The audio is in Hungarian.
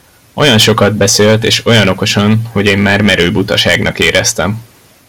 Olyan sokat beszélt és olyan okosan, hogy én már merő butaságnak éreztem.